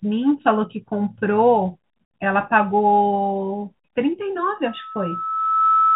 Yasmin falou que comprou, ela pagou 39, acho que foi.